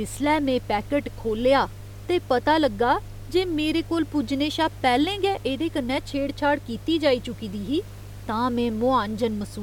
जिसलै में पैकट खोह्लेआ ते पता लग्गा जे मेरे कोल पुज्जने शा पैह्लें गै एह्दे कन्नै छेड़छाड़ कीती जाई चुकी दी ही तां में मुहान जन